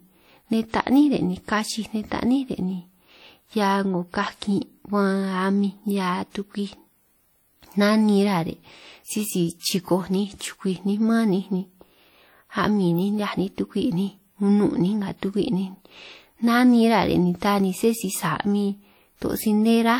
nej ta'ní re' ni kachij nej ta'ní re' ni, 'hia 'ngo kakin' baanj a'min ni'hia tukwij nanin ra re' sisi chikoj ninj chukwij ninj man ninj ni, a'min nihiaj ninj tukwi' ninj unun' ninj nga tukwi' ninj nanin rá re' ni ta ni sé si sa' min, to si nne